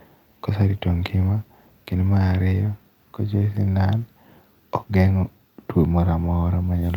ka oserito ngima kendo mar ariyo kendo kidhi nam ogeng'o tuo moro amora ma nyalo